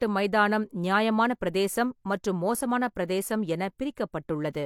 மைதானம் 'நியாயமான பிரதேசம்' மற்றும் 'மோசமான பிரதேசம்' என பிரிக்கப்பட்டுள்ளது.